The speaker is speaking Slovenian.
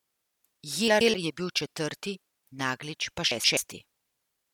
Jelar je bil četrti, Naglič pa šesti.